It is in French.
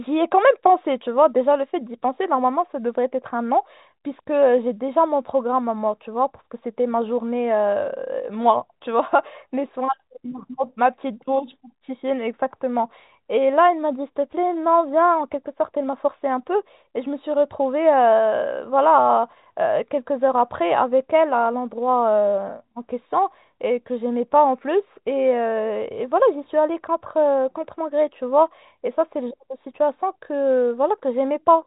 j'y ai quand même pensé, tu vois. Déjà, le fait d'y penser, normalement, ça devrait être un non, puisque euh, j'ai déjà mon programme à moi, tu vois, parce que c'était ma journée, euh, moi, tu vois, mes soins, ma petite douche, mon petit film, exactement. Et là, elle m'a dit, s'il te plaît, non, viens, en quelque sorte, elle m'a forcé un peu, et je me suis retrouvée, euh, voilà, euh, quelques heures après, avec elle à l'endroit euh, en question et que j'aimais pas en plus. Et, euh, et voilà, j'y suis allée contre, euh, contre mon gré, tu vois. Et ça, c'est le genre de situation que, voilà, que j'aimais pas,